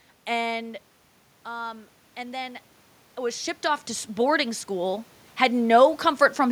And um and then was shipped off to boarding school had no comfort from